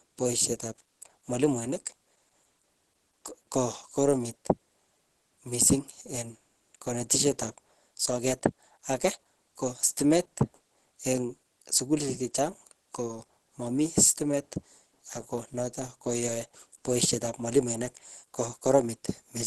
boishetab mwalimuinik ko Koromitu missing en konetishetab sokat age ko stimet en sukulishek chechang ko momii stimet ako noton koyoe boishetab mwalimuinik ko Koromitu